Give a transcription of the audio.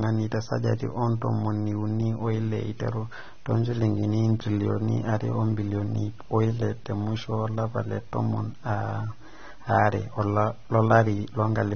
tesajati oontomoni unii oile aiteru toonjilingini intirilioni are o bilioni iip oile te musho olapa le tomon are lolare loonkalifuni